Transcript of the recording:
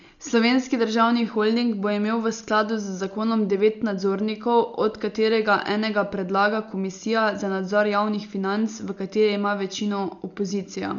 Slovenski državni holding bo imel v skladu z zakonom devet nadzornikov, od katerega enega predlaga komisija za nadzor javnih financ, v kateri ima večino opozicija.